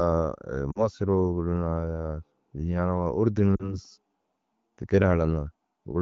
masiruu guru na nii ai ordunus tike ru haranir. Guru